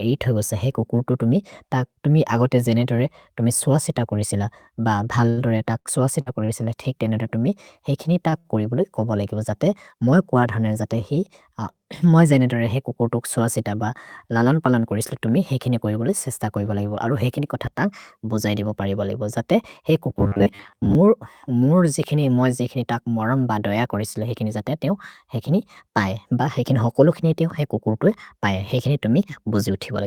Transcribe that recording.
आठ होइ बस, ही कुकुर् तु तुमि, तक् तुमि अगते जनतोर् रे तुमि सुअसित कोरिसिल। भ भल्दो रे तक् सुअसित कोरिसिल, थेक् जनतोर् तुमि, हेकिनि तक् कोरि बोले कबोले गिबो। जते मोइ कुअ धनने जते ही, मोइ जनतोर् रे हे कुकुर् तोक् सुअसित ब ललन् पलन् कोरिसिल, तुमि हेकिनि कोइ बोले सेस्त कोइ बोले गिबो। अरु हेकिनि कोथतन् बोजये दिबो परि बोले बोले, जते हे कुकुर् तु रे मुर् जिखिनि मोइ जिखिनि तक् मरम् ब दय कोरिसिल, हेकिनि जते तेओ हेकिनि पये। भ हेकिनि होकोलु किनि तेओ हे कुकुर् तु रे पये, हेकिनि तुमि बोजि उथि बोले